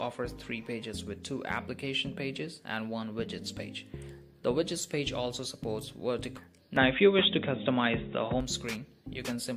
offers three pages with two application pages and one widgets page. The widgets page also supports vertical Now if you wish to customize the home screen, you can simply